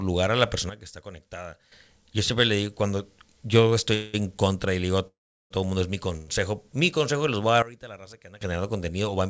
lugar a la persona que está conectada. Yo siempre le digo, cuando yo estoy en contra y le digo a todo el mundo, es mi consejo. Mi consejo les voy a dar ahorita a la raza que anda generando contenido o va